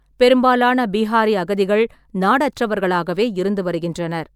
பெரும்பாலான பீஹாரி அகதிகள் நாடற்றவர்களாகவே இருந்து வருகின்றனர்.